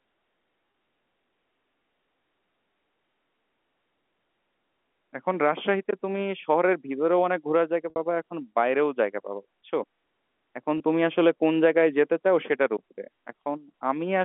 এখন রাজশাহীতে তুমি শহরের ভিতরেও অনেক ঘোরার জায়গা পাবা এখন বাইরেও জায়গা পাবা বুঝছো এখন তুমি আসলে কোন জায়গায় যেতে চাও সেটার উপরে এখন আমি